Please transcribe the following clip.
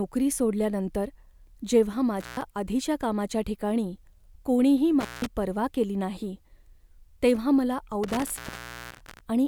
नोकरी सोडल्यानंतर जेव्हा माझ्या आधीच्या कामाच्या ठिकाणी कोणीही पर्वा केली नाही तेव्हा मला आणि